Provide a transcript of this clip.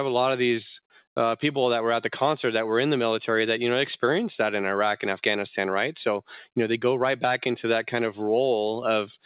have a lot of these uh, people that were at the concert that were in the military that you know experienced that in Iraq and Afghanistan, right? So you know they go right back into that kind of role of